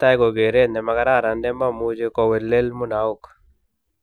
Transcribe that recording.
ko keret ne makararan ne mamuche kowelel munaok.